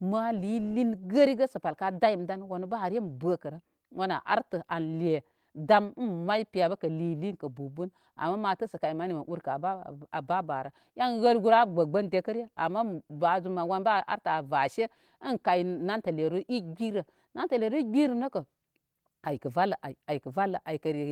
Ma lilin gəriəə sə bəl ka day mə dan wanu bə a reybəkərə le dam in kə lilin kə bobon mo ma təsə kay mani mən urkə abá bárə en wəl guru agbə gbən dikə re ama ba zum an artə an vase, namtə lere ɨ gbɨrə namtə lere ɨ gbirə nəkə ay kə vəllə, ay kə vəllə ay, aykə re